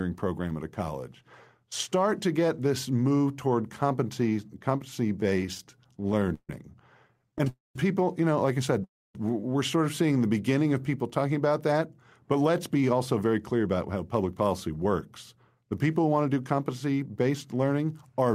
program at a college. Start to get this move toward competency competency based learning, and people, you know, like I said, we're sort of seeing the beginning of people talking about that. But let's be also very clear about how public policy works. The people who want to do competency based learning are